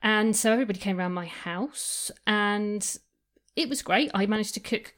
And so everybody came around my house and it was great. I managed to cook